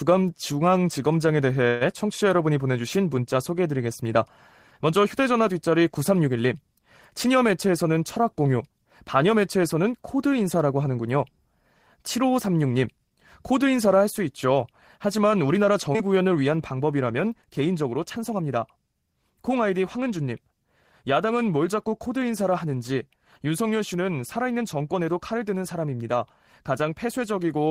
서울중앙지검장에 대해 청취자 여러분이 보내주신 문자 소개해드리겠습니다. 먼저 휴대전화 뒷자리 9361님. 친여 매체에서는 철학 공유, 반여 매체에서는 코드 인사라고 하는군요. 7536님. 코드 인사라 할 수 있죠. 하지만 우리나라 정의 구현을 위한 방법이라면 개인적으로 찬성합니다. 콩 아이디 황은주님. 야당은 뭘 자꾸 코드 인사라 하는지 윤석열 씨는 살아있는 정권에도 칼을 드는 사람입니다. 가장 폐쇄적이고